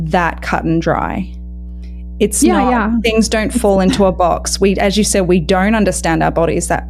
that cut and dry. It's yeah, not, yeah. things don't fall into a box. We, as you said, we don't understand our bodies that